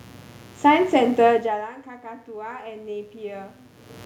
Science Centre Jalan Kakatua and Napier